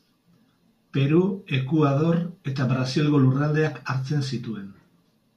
Peru, Ekuador eta Brasilgo lurraldeak hartzen zituen.